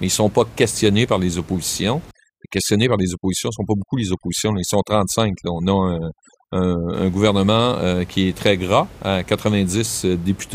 mais ils sont pas questionnés par les oppositions. Mais questionnés par les oppositions, ce sont pas beaucoup les oppositions. ils sont 35. On a un, un, gouvernement euh, qui est très gras, à 90 députés.